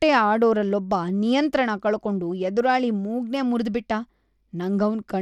ಆಡೋರಲ್ಲೊಬ್ಬ ನಿಯಂತ್ರಣ ಕಳ್ಕೊಂಡು ಎದುರಾಳಿ ಮೂಗ್ನೇ ಮುರ್ದ್‌ಬಿಟ್ಟ, ನಂಗವ್ನ್